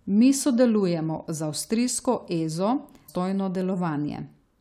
Mi sodelujemo z avstrijsko Ezo, samostojno delovanje.